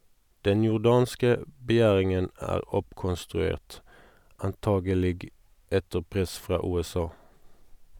Den jordanske begjæringen er oppkonstruert, antagelig etter press fra USA.